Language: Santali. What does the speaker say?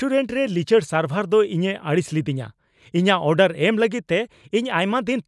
ᱨᱮᱥᱴᱩᱨᱮᱱᱴ ᱨᱮ ᱞᱤᱪᱟᱹᱲ ᱥᱟᱨᱵᱷᱟᱨ ᱫᱚ ᱤᱧᱮ ᱟᱹᱲᱤᱥ ᱞᱤᱫᱤᱧᱟ ᱾ ᱤᱧᱟᱹᱜ ᱚᱰᱟᱨ ᱮᱢ ᱞᱟᱹᱜᱤᱫ ᱛᱮ ᱤᱧ ᱟᱭᱢᱟ ᱫᱤᱱ